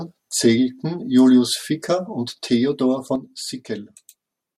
zählten Julius Ficker und Theodor von Sickel.